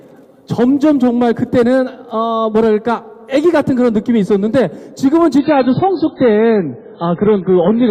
점점 정말 그때는 어 뭐랄까 아기 같은 그런 느낌이 있었는데 지금은 진짜 아주 성숙된 아 그런 그 언니